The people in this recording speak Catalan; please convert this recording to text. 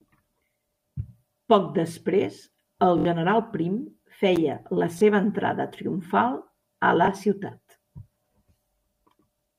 Poc després el general Prim feia la seva entrada triomfal a la ciutat.